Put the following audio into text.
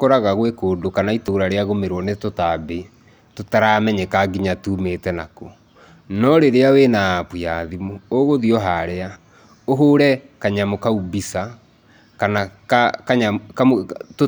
nĩũkoraga gwĩ kũndũ kana itũra rĩa gũmĩrwo nĩ tũtambi tũtaramenyeka nginya tũmĩte nakũ norĩrĩa wĩna app ya thimũ ũgũthiĩ oharĩa ũhũre kanyamũ kau mbica kana ka kanyamũ